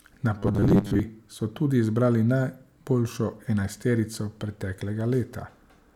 Na podelitvi so tudi izbrali najboljšo enajsterico preteklega leta.